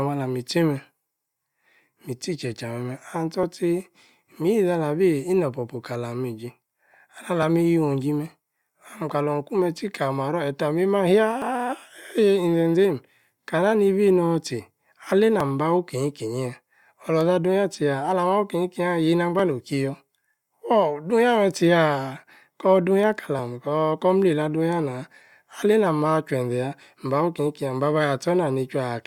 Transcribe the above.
ame̱ ala mi isi me̱ mi tsi icheche me̱me̱ haan tso tsi, mi iyi izi ala bi no̱ o̱puo̱pu kalam iji alami iyiung iji me̱, amka lung kume tsi kali imaro eka mema hiaa, eeye inze̱ nze̱ eem kana ni bi ino tsi? Alena mba wi in kiyi inkiyi ya. Awo aloza dung. ya tsi ya. Alam awi inkiyi inkinyi ya ya na angba oki yo. Ho, dung ya tsiya ko̱ dung ya or ko̱ mleeta dung ya no̱ Aleena ma chue̱nze̱ ya mba wi kinyi kinyi ya mba ba yo atso̱ nichwi